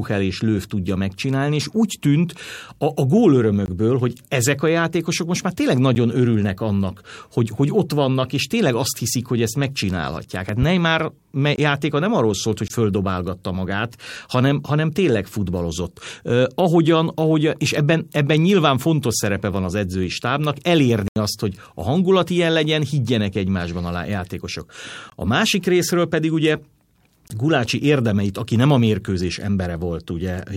Tuchel és Löw tudja megcsinálni, és úgy tűnt a, a örömökből, hogy ezek a játékosok most már tényleg nagyon örülnek annak, hogy, hogy ott vannak, és tényleg azt hiszik, hogy ezt megcsinálhatják. Hát Neymar játéka nem arról szólt, hogy földobálgatta magát, hanem, hanem tényleg futballozott. Uh, ahogyan, ahogyan, és ebben, ebben nyilván fontos szerepe van az edzői stábnak, elérni azt, hogy a hangulat ilyen legyen, higgyenek egymásban a játékosok. A másik részről pedig ugye Gulácsi érdemeit, aki nem a mérkőzés embere volt, ugye,